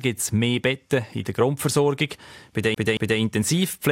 gibt es mehr Betten in der Grundversorgung. Bei der Intensivpflegestation